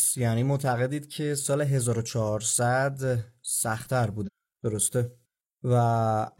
یعنی معتقدید که سال 1400 سختتر بوده درسته و